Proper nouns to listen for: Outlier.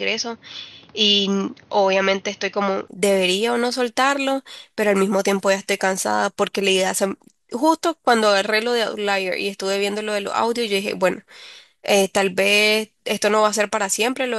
ingreso y n- obviamente estoy como, debería o no soltarlo, pero al mismo tiempo ya estoy cansada porque la idea se- Justo cuando agarré lo de Outlier y estuve viendo lo de los audios, yo dije, bueno, eh, tal vez esto no va a ser para siempre, lo